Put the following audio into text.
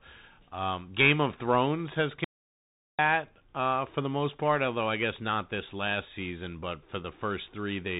Um, Game of Thrones has that uh, for the most part, although I guess not this last season, but for the first three they